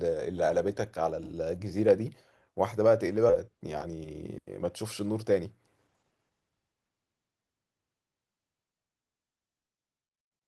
اللي قلبتك على الجزيرة دي واحدة بقى تقلبك آه، يعني ما تشوفش النور تاني